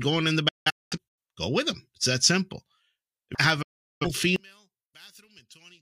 going in the bathroom, go with them. It's that simple. If have female bathroom in